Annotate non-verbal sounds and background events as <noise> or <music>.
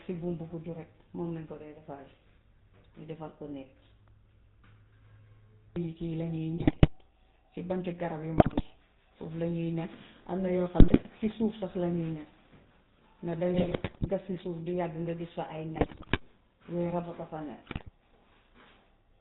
si buum bu guddu moom lañ ko dee deferee, ñu defer ko néeg. Ciy kii lañuy nen, si banti garab yu mag yi. Foofu lañuy nen <noise> am na yoo xam ne ci suuf sax lañuy nen. Xam ne dangay gas si suuf du yàgg nga gis fa ay nen. Yooyu rab a ko fa nekk.